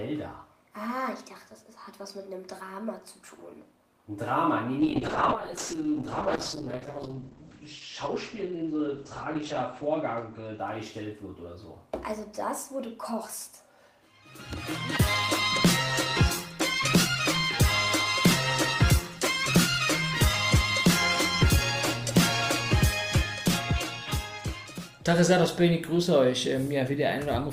dar. Ah, ich dachte, das ist, hat was mit einem Drama zu tun. Ein Drama? Nee, nee, ein Drama ist, äh, ein Drama ist so, ich sag mal, so ein Schauspiel, in dem so ein tragischer Vorgang äh, dargestellt wird oder so. Also das, wo du kochst. Tag ist das Bönig, grüße euch. Ähm, ja, wie der eine oder andere